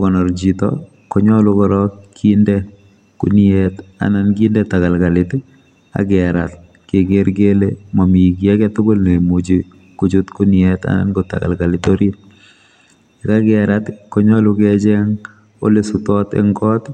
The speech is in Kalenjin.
kokonor chito konyolu korok kinde guniet anan kinde takalkalit akerat keker kele mami ki agetugul neimuchi kochut guniet ana ko takalkalit orit yekakerat konyolu kecheng ole dutot eng kot